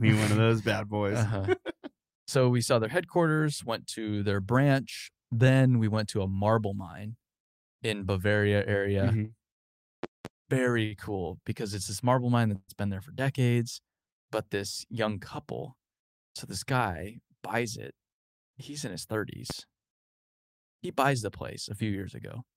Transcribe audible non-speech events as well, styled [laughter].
me one of those bad boys. uh-huh. [laughs] So we saw their headquarters, went to their branch, then we went to a marble mine in Bavaria area. Mm-hmm. Very cool because it's this marble mine that's been there for decades, but this young couple, so this guy buys it. He's in his 30s he buys the place a few years ago.